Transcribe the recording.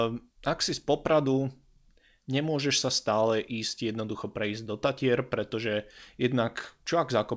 um, ak si z Popradu, nemôžeš sa stále ísť jednoducho prejsť do Tatier, pretože jednak čo ak